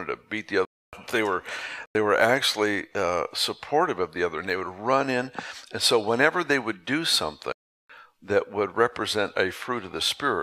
to beat the other up. They were they were actually uh, supportive of the other, and they would run in. And so whenever they would do something that would represent a fruit of the spirit,